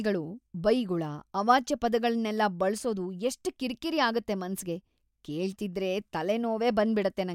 ಬೈಗುಳ, ಅವಾಚ್ಯ ಪದಗಳ್ನೆಲ್ಲ ಬಳ್ಸೋದು ಎಷ್ಟ್ ಕಿರ್ಕಿರಿ‌ ಆಗತ್ತೆ ಮನ್ಸಿಗೆ.. ಕೇಳ್ತಿದ್ರೆ ತಲೆನೋವೇ ಬಂದ್ಬಿಡತ್ತೆ